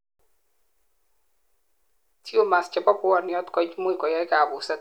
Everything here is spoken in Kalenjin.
tumors chebo pwoniot koimuch koyai kabuset